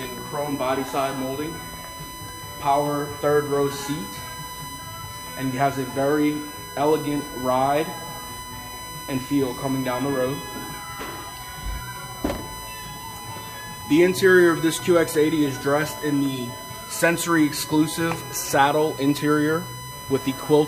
and chrome body side molding, power third row seat, and has a very elegant ride and feel coming down the road. The interior of this QX80 is dressed in the sensory exclusive saddle interior with the quilted